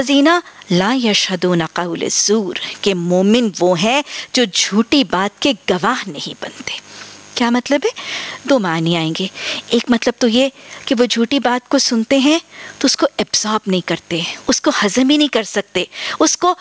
लजीना ला यशदून कौल जूर के मोमिन वो हैं जो झूठी बात के गवाह नहीं बनते क्या मतलब है दो मानी आएंगे एक मतलब तो ये कि वो झूठी बात को सुनते हैं तो उसको एब्जॉर्ब नहीं करते उसको हजम ही नहीं कर सकते उसको